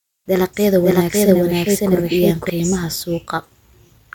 Dalagyada wanaagsani waxay kordhiyaan qiimaha suuqa.